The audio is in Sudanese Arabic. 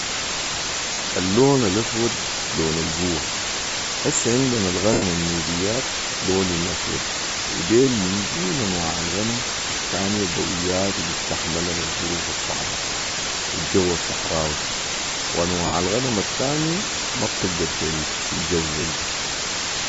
اللون الاسود لون القوه هسي عندنا الغنم النوبيات لونهن اسود وديل من دون انواع الغنم التانيه قويات وبيستحملن الظروف الصعبه والجو الصحراوي و انواع الغنم التانيه ما بتقدر تعيش في جو ذي ده